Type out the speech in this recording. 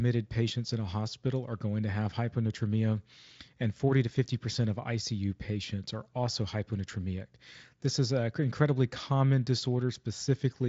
patients in a hospital are going to have hyponatremia and 40 to 50% of ICU patients are also hyponatremic. This is an incredibly common disorder, specifically